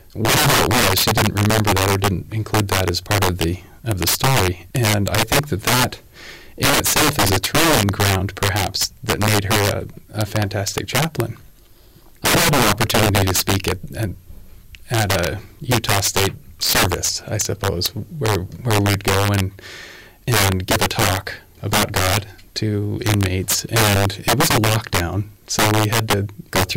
Whatever it was, she didn't remember that or didn't include that as part of the of the story. And I think that that in itself is a training ground, perhaps, that made her a, a fantastic chaplain. I've had an opportunity to speak at, at, at a Utah State service, I suppose, where where we'd go and and give a talk about God to inmates, and it was a lockdown. So we had to go through